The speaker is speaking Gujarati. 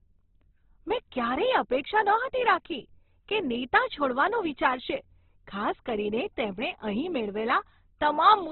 મેં ક્યારેય અપેક્ષા નહોતી રાખી કે નેતા છોડવાનું વિચારશે, ખાસ કરીને તેમણે અહીં મેળવેલા તમામ